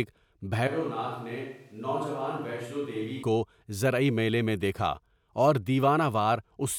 بھیروناتھ نے نوجوان ویشنو دیوی کو زرعی میلے میں دیکھا اور دیوانہ وار اس